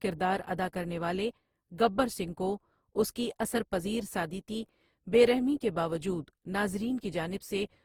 کردار ادا کرنے والے گبر سنگھ کو اس کی اثر پذیر سادیتی بے رحمی کے باوجود ناظرین کی جانب سے